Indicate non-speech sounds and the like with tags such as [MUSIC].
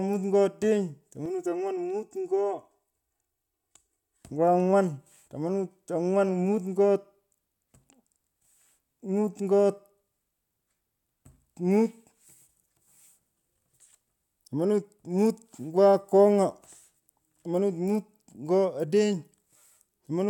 mut nyo odeny. tomamut angwan mut nyoo [HESITATION] nyo angwan. tomanut angwan mot nyo [HESITATION] mut nyo [HESITATION] mut. tomunut mut nyo akong’a. tomanut mut nyo mut. tomanut